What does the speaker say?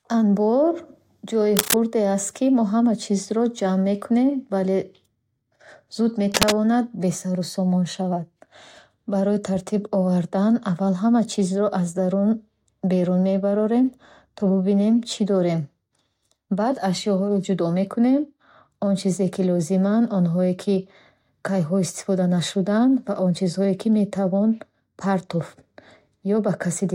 Анбор ҷои хурде, ки мо ҳама чизро ҷамъ мекунем, вале зуд метавонад бесарусомон шавад. Барои тартиб овардан, аввал ҳама чизро аз дарун берун мебарорем, то бубинем чӣ дорем. Баъд ашёҳоро ҷудо мекунем. Он чизҳое, ки лозиманд, онҳое, ки кайҳо истифода нашудаанд, ва он чизҳое, ки метавон партофт ё ба каси